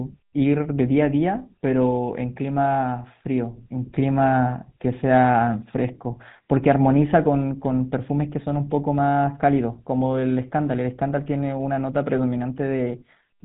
ir de día a día, pero en clima frío, en clima que sea fresco, porque armoniza con, con perfumes que son un poco más cálidos, como el Scandal. El Scandal tiene una nota predominante de,